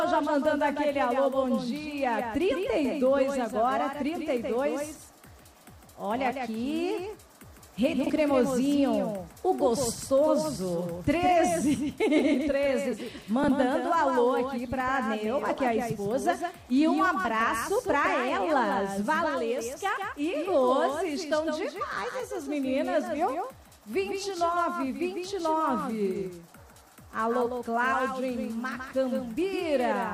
Cro já mandando aquele alô, bom dia. 32 agora, 32. Olha aqui. Rei do Cremosinho o gostoso 13, 13, mandando alô aqui para a Neuma, que é a esposa, e um abraço para elas, Valesca e Rose. Estão demais essas meninas, viu? 29, 29. Alô, Cláudio em Macambira.